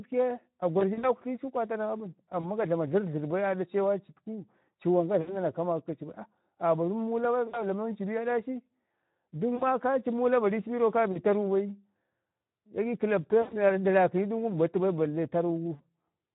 sutku ye a gwarrji naa kutli ci ye kwa ta ma abən. Amman ka dlama dlərrdlərr bai aa ɗa cewa ci təku ciwan ka nana ka maakə kəci bai aa barun muula bai, dlaman ci bi ii aɗa ci? Dək maakaci muula bari ci bin rro kaa bi tarrau bai. ɗagai kəlappiya mi waarra da aakənyi du ngum ba tu bai balle tarru gu.